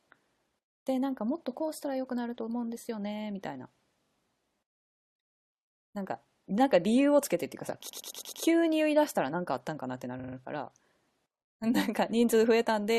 で、なんかもっとこうしたら良くなると思うんですよね、みたいな。なんか、なんか理由をつけてっていうかさ、急に言い出したらなんかあったんかなってなるから、なんか人数増えたんで